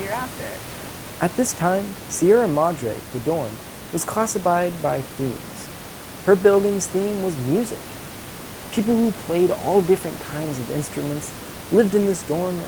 after. At this time, Sierra Madre, the dorm, was classified by themes. Her building's theme was music. People who played all different kinds of instruments lived in this dorm